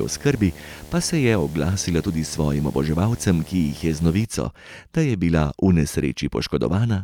oskrbi, pa se je oglasila tudi svojim oboževalcem, ki jih je z novico, da je bila v nesreči poškodovana,